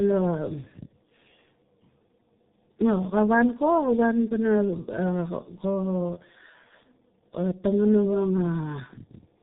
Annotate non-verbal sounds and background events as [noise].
[unintelligible] tangan avang